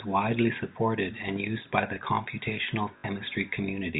widely supported and used by the computational chemistry community.